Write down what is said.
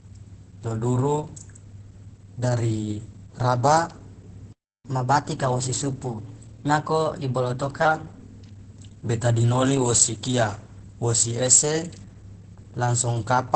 lo duru dari raba ma bati kawo si supu nako ibolotoka betadin oli wosi ese langsung